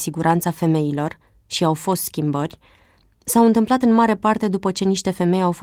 siguranța femeilor, și au fost schimbări, s-au întâmplat în mare parte după ce niște femei au